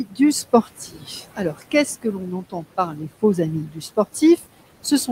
du sportif. Alors, qu'est-ce que l'on entend par les faux amis du sportif Ce sont